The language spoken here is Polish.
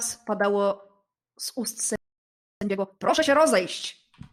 czas padało z ust sędziego: „proszę się rozejść“."